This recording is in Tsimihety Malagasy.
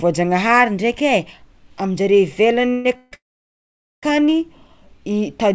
voajanahary ndraiky e: aminjare ivelany akagny i